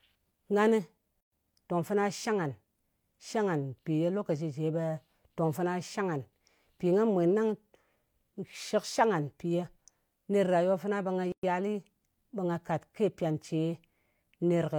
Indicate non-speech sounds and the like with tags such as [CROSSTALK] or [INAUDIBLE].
nganɨ, tòng fana shang ngan. Shang ngan, mpì lokaci ce ɓe tong fana shang ngan. Mpì nga mwen ɗang, [HESITATION] shɨkshang ngan, mpì ye neri rayuwa fana ɓe nga yali, ɓe nga kat kepyan ce ner kɨ